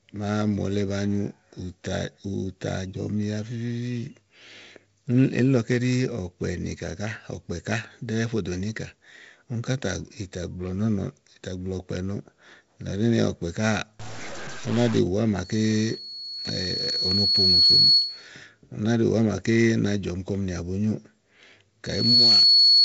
màa mòole ba nyu ì tà nyu ù tà jɔmi fífífífíì úni elílɔké ɖí ɔ̀kpɛ nìkà ká ɔ̀kpɛ ká ɖɛ́ɛ fò dò níìkà ɔ̀kpɛ ká ì tà gblɔ nɔ́ɔ̀nɔ ìtà gblɔ ɔkpɛ nɔɔ nìlɔ ɖí ni ɔ̀kpɛ káà ú ná ɖi úwà màaké no po ùŋù somiì. ú ná ɖi ùwà màaké na jɔmi kɔ ɔ̀mì nìà bu nyóò. Kayi ìí muà